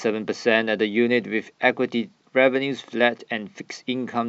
Seven percent at the unit with equity revenues flat and fixed income